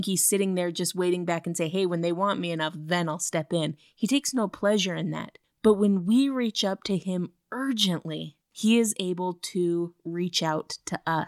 he's sitting there just waiting back and say, hey, when they want me enough, then I'll step in. He takes no pleasure in that. But when we reach up to him urgently, he is able to reach out to